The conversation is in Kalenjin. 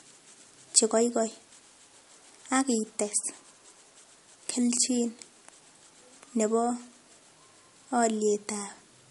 chekoikoi akites kelchin nebo alyetab